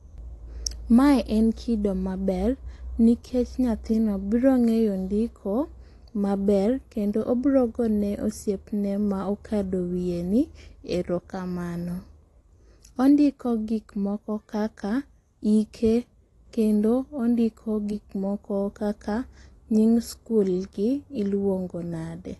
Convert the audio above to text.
Mae en kido maber, nikech nyathino biro ng'eyo ndiko maber kendo obiro go ne osiepne ma okado miye ni erokamano. Ondiko gik moko kaka ike. Kendo ondiko gik moko kaka nying sikul gi iluongo nade?